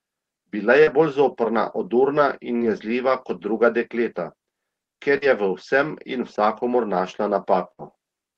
Bila je bolj zoprna, odurna in jezljiva kot druga dekleta, ker je v vsem in vsakomur našla napako.